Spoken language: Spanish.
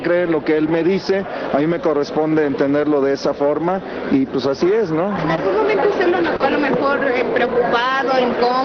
creer en lo que él me dice, a mí me corresponde entenderlo de esa forma y pues así es, ¿no? ¿En algún momento usted lo notó a lo mejor eh, preocupado, incómodo,